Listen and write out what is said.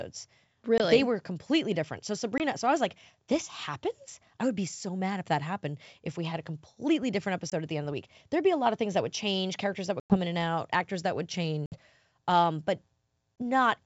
Really? They were completely different. So Sabrina, so I was like, this happens? I would be so mad if that happened if we had a completely different episode at the end of the week. There'd be a lot of things that would change, characters that would come in and out, actors that would change, um, but not